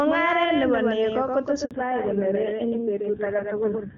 mongaree na bo ne nekoo kutesetai koneere ebg betut age tugul